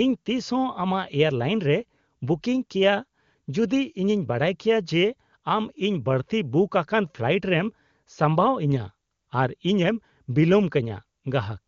ᱤᱧ ᱛᱤᱥᱦᱚᱸ ᱟᱢᱟᱜ ᱮᱭᱟᱨᱞᱟᱭᱤᱱ ᱨᱮ ᱵᱩᱠᱤᱝ ᱠᱮᱭᱟ ᱡᱩᱫᱤ ᱤᱧᱤᱧ ᱵᱟᱰᱟᱭ ᱠᱟᱜ ᱠᱮᱭᱟ ᱡᱮ ᱟᱢ ᱤᱧ ᱵᱟᱹᱲᱛᱤ ᱵᱩᱠ ᱟᱠᱟᱱ ᱯᱷᱞᱟᱭᱤᱴ ᱨᱮᱢ ᱥᱟᱸᱵᱟᱣ ᱤᱧᱟᱹ ᱟᱨ ᱤᱧᱮᱢ ᱵᱤᱞᱟᱹᱢ ᱠᱟᱹᱧᱟᱹ ᱾ (ᱜᱟᱦᱟᱠ)